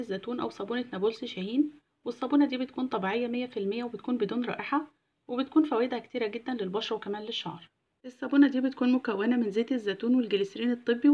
الزيتون او صابونه نابلس شاهين والصابونه دي بتكون طبيعيه مية في المية وبتكون بدون رائحه وبتكون فوائدها كتيره جدا للبشره وكمان للشعر الصابونه دي بتكون مكونه من زيت الزيتون والجليسرين الطبي